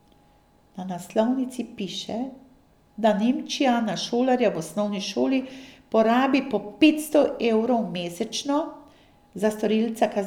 Na naslovnici piše, da Nemčija na šolarja v osnovni šoli porabi po petsto evrov mesečno, za storilca